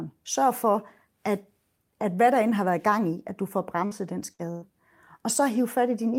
Sørg for, at, at hvad derinde har været gang i, at du får bremset den skade. Og så hiv fat i din